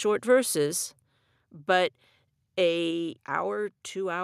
short verses, but a hour, 2